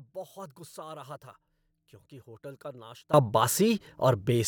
बहुत गुस्सा आ रहा था क्योंकि होटल का नाश्ता बासी और